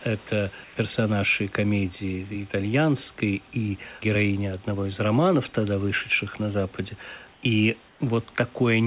– это персонаж и комедии итальянской, и героиня одного из романов, тогда вышедших на Западе. И вот такое